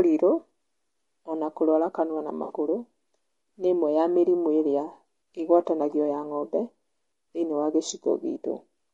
mũrirũ, ona kũrwara kanua na magũrũ, nĩ ĩmwe ya mĩrimũ ĩrĩa ĩgwatanagio ya ng'ombe, thĩinĩ wa gĩcigo gitũ,